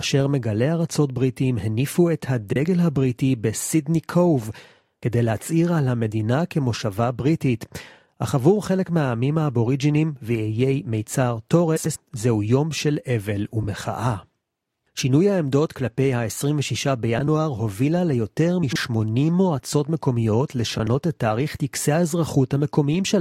כאשר מגלי ארצות בריטים הניפו את הדגל הבריטי בסידני קוב, כדי להצהיר על המדינה כמושבה בריטית. אך עבור חלק מהעמים האבוריג'ינים ואיי מיצר תורס, זהו יום של אבל ומחאה. שינוי העמדות כלפי ה-26 בינואר הובילה ליותר מ-80 מועצות מקומיות לשנות את תאריך טקסי האזרחות המקומיים